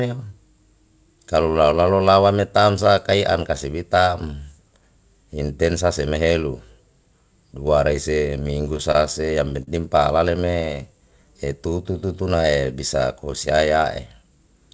kalu lalo lalo lawa me tamsa kae an kasibi taa'm intensa seme helu lua rei se minggu sa se yang penting pa'a lale me e tu tu tu tuna e bisa kos yayae